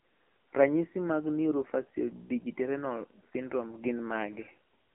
Ranyisi mag Neurofaciodigitorenal syndrome gin mage?